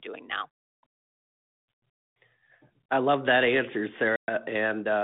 doing now i love that answer sarah and uh,